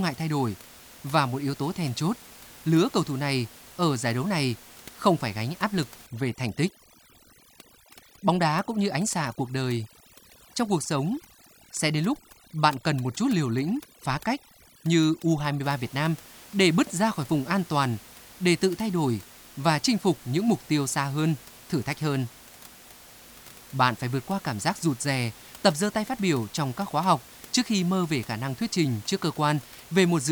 ngại thay đổi và một yếu tố then chốt, lứa cầu thủ này ở giải đấu này không phải gánh áp lực về thành tích. Bóng đá cũng như ánh xạ cuộc đời. Trong cuộc sống, sẽ đến lúc bạn cần một chút liều lĩnh, phá cách như U23 Việt Nam để bứt ra khỏi vùng an toàn, để tự thay đổi và chinh phục những mục tiêu xa hơn, thử thách hơn. Bạn phải vượt qua cảm giác rụt rè, tập giơ tay phát biểu trong các khóa học trước khi mơ về khả năng thuyết trình trước cơ quan về một dự